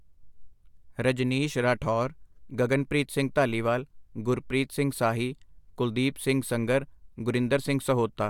Rajneesh Rathore, Gaganpreet Singh Dhaliwal, Gurpreet Singh Sahi, Kuldeep Singh Sangar, Gurinder Singh Sahota